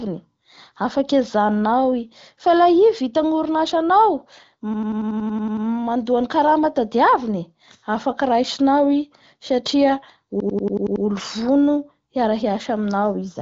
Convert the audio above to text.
afaky ajanonao i, ka la i vitan'ny oronasa nao ny mandoa ny karama tadiaviny afaky raisinao i satria, olo vono hiarahiasa aminao i